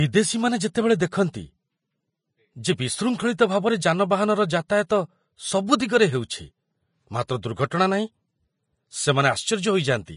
ବିଦେଶୀମାନେ ଯେତେବେଳେ ଦେଖନ୍ତି ଯେ ବିଶୃଙ୍ଖଳିତ ଭାବରେ ଯାନବାହନର ଯାତାୟତ ସବୁ ଦିଗରେ ହେଉଛି, ମାତ୍ର ଦୁର୍ଘଟଣା ନାହିଁ, ସେମାନେ ଆଶ୍ଚର୍ଯ୍ୟ ହୋଇଯାନ୍ତି।